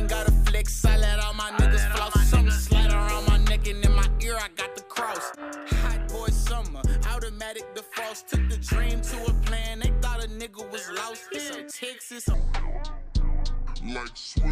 ain't gotta flex. I let all my niggas floss. Something slide around my neck and in my ear, I got the cross. Hot boy summer, automatic defrost. Took the dream to a plan. They thought a nigga was lost. It's some Texas, like Swisher